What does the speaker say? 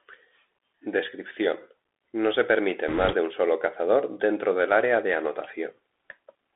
Descripción: no se permite más de un solo Cazador dentro del área de anotación.